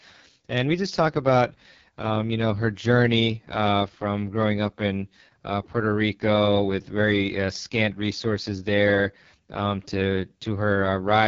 And we just talk about um, you know, her journey uh, from growing up in uh, Puerto Rico with very uh, scant resources there um, to to her uh, rise